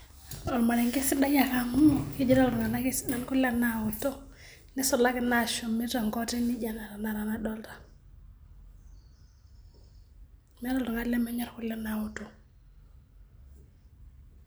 Ormarenke sidai ake amu kejito iltunganak kesidai kule naoto nisulaki inatii ene naijo ena nadolta ,meeta oltungani lemenyor kule naoto.